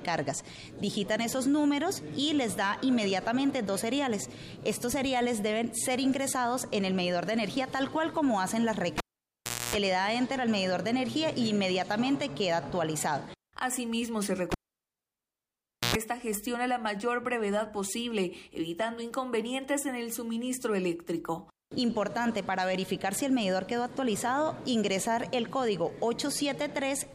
recargas. Digitan esos números y les da inmediatamente dos cereales. Estos cereales deben ser ingresados en el medidor de energía tal cual como hacen las recargas. le da enter al medidor de energía y e inmediatamente queda actualizado. Asimismo, se recomienda esta gestión a la mayor brevedad posible, evitando inconvenientes en el suministro eléctrico. Importante para verificar si el medidor quedó actualizado, ingresar el código 873